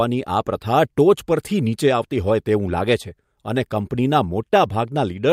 આ પ્રથા ટોચ પરથી નીચે આવતી હોય તેવું લાગે છે અને કંપનીના મોટાભાગના લીડર્સ